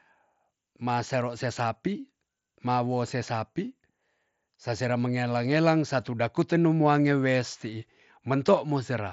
ma sero se sapi, ma wo se sapi sa sera mangela ngelang satu dakutenum mange wes ti mentok mo sera